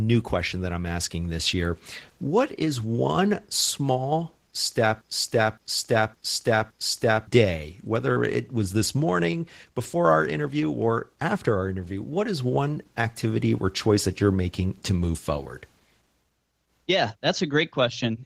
new question that I'm asking this year. What is one small step today, whether it was this morning, before our interview, or after our interview? What is one activity or choice that you're making to move forward? Yeah, that's a great question,